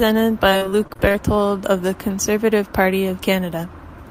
represented by Luc Berthold of the Conservative Party of Canada.